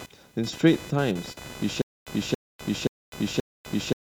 in Strait Times you shared